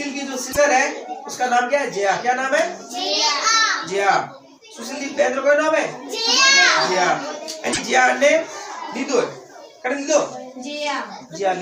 की जो सिस्टर है उसका नाम क्या है जया क्या नाम है जया सुशील की बहन का नाम है जया यानी जया ने लिदो कर लिदो जया